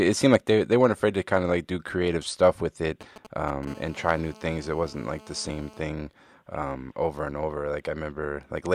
it, it, seemed like they they weren't afraid to kind of like do creative stuff with it, um, and try new things. It wasn't like the same thing um, over and over. Like I remember, like